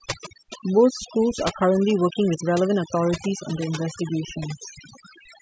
both schools are currently working with relevant authorities on their investigations